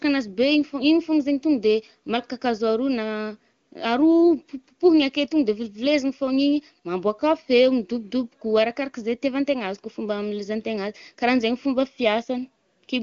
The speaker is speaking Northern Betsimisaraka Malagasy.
anazy be igny fô. Igny fôgno zaigny to de malaky kakazo aroa na, aroa popopopohigna ake. To de velivelezigny fô igny i. mamboàka feo, midobodoboko arakarak’zay itiàvan-tegna azy kô fomba famileazn-tegna azy, karahanzaigny fômba fiasany, kibony